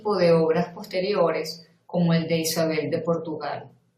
de obras posteriores como el de Isabel de Portugal.